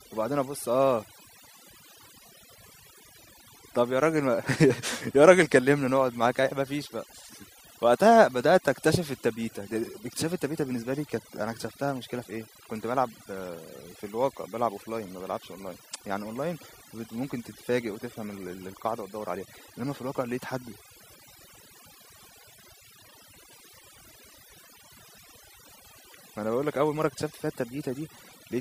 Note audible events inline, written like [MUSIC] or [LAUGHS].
وبعدين أبص آه طب يا راجل ما [LAUGHS] يا راجل كلمنا نقعد معاك ما فيش بقى وقتها بدأت أكتشف التبيتة، د باكتشاف التبيتة بالنسبة لي كانت أنا اكتشفتها مشكلة في إيه، كنت بالعب في الواقع، بالعب offline ما بالعبش online يعني online بت ممكن تتفاجئ وتفهم ال ال القاعدة وتدوّر عليها، إنما في الواقع لقيت حد ما أنا باقول لك أول مرّة اكتشفت فيها التبييتة دي، لقيت